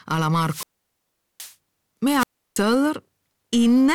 à la Marco Mehr Appenzeller innen